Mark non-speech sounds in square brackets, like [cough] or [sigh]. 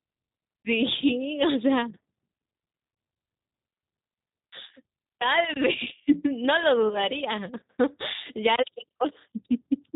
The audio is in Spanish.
Sí, o sea, tal vez, [laughs] no lo dudaría. [laughs] Ya le